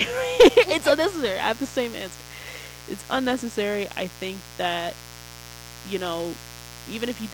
it's unnecessary. I have the same answer. It's unnecessary. I think that you know, even if you